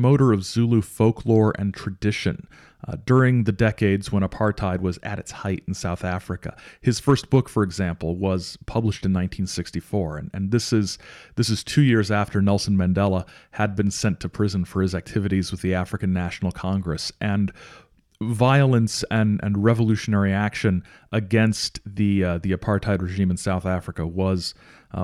promoter of Zulu folklore and tradition uh, during the decades when apartheid was at its height in South Africa. His first book, for example, was published in 1964, and, and this is this is two years after Nelson Mandela had been sent to prison for his activities with the African National Congress. And violence and, and revolutionary action against the uh, the apartheid regime in South Africa was uh,